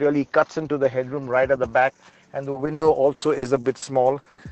really cuts into the headroom right at the back and the window also is a bit small.